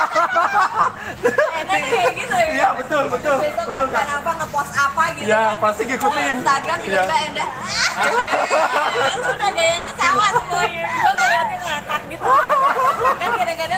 Enak kayak gitu ya. Iya betul, betul. Besok kan betul, kan apa ngepost apa gitu ya, kan. pasti ngikutin. Instagram tiba-tiba Endah udah gayanya sama semuanya gue ngeliatin ngakak gitu kan kadang-kadang